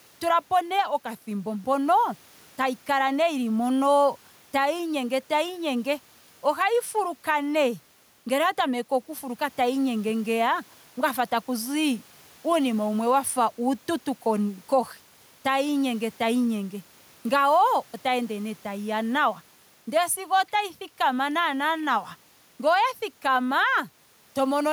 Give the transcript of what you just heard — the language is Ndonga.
tulapo nee okathimbo mpono tayi kala nee yili mono tayiinyenge tayiinyenge. Ohayi fuluka nee. Ngele oya tameke oku fuluka tayiinyenge ngeya kwafa takuzi uunina wumwe wafa uututu konim kohi. tayiinyenge tayiinyenge. ngawo otayi ende nee tayiya nawa. Ndelesigo otayi thikama naana nawa. Ngele oya thikama to mono